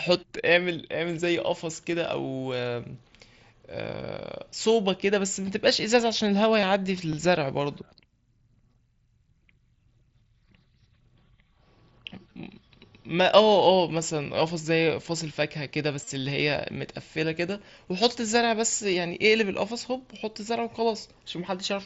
حط اعمل اعمل زي قفص كده او آه، صوبة كده بس ما تبقاش ازازة عشان الهواء يعدي في الزرع برضو ما اه اه آه، مثلا قفص زي قفص الفاكهة كده بس اللي هي متقفلة كده وحط الزرع بس يعني اقلب القفص هوب وحط الزرع وخلاص عشان محدش يعرف